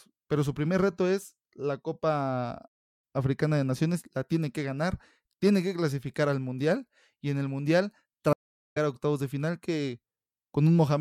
Pero su primer reto es la Copa Africana de Naciones, la tiene que ganar, tiene que clasificar al Mundial y en el Mundial tratar llegar a octavos de final que con un Mohamed